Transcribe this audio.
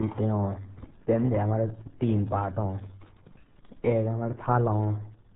जूते ह तेन्दे हमारे तीन पार्ट ह। थला है